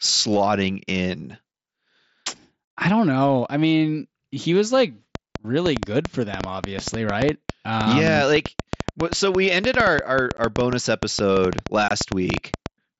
slotting in? I don't know. I mean, he was like really good for them, obviously, right? Um, yeah, like so we ended our, our our bonus episode last week,